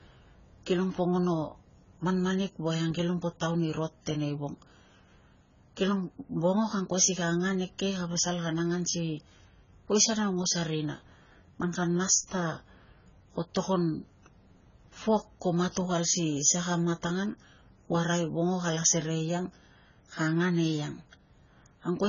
kilong po ngono manmanik voiang kilong po tava nirot teneivong. Vongo ka angkuai si ka pasal kan angan si mang ke rina ko ring vunga. Parik ka angkuai si ku arai ta vongo ka rot teneivong. Vongo ko pok palau val malikom. Kilong po ngono manmanik voiang kilong po tava ni rot tenei vong vongo ka angkuai si ka angan eke, ka pasal kan angan si poisan aungos a rina. Man ka nas ta ko togon pok ko matukal si saka matang an ku arai, vongo kala serei eiang, ka angan eiang. Ka angkuai